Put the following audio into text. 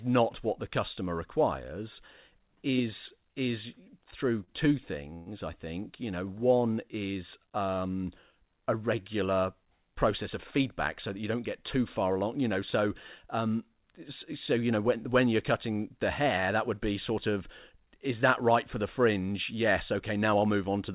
not what the customer requires is is through two things i think you know one is um, a regular process of feedback so that you don't get too far along you know so um, so you know when when you're cutting the hair that would be sort of is that right for the fringe? Yes. Okay. Now I'll move on to